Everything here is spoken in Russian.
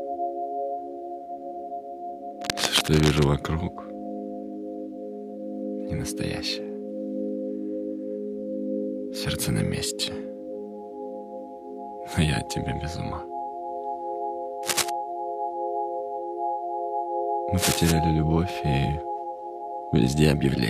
Все, что я вижу вокруг, не настоящее. Сердце на месте. Но я от тебя без ума. Мы потеряли любовь и везде объявления.